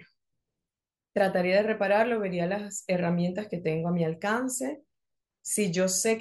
Trataría de repararlo, vería las herramientas que tengo a mi alcance Si yo sé